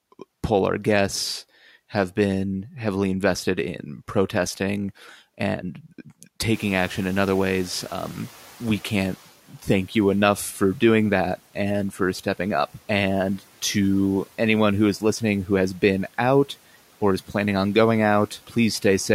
pull our guests have been heavily invested in protesting and taking action in other ways. Um, we can't thank you enough for doing that and for stepping up. And to anyone who is listening who has been out or is planning on going out, please stay